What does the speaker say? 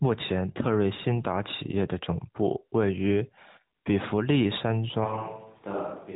目前特瑞新达企业的总部位于比佛利山庄的